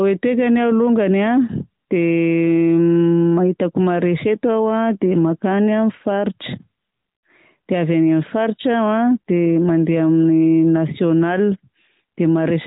etovana aho alongany a, dia ma- hitako maharesy eto aho a, dia mankany amin'ny faritra. Dia avy agny amin'ny faritra aho a, dia mandeha amin'ny national. Dia maharesy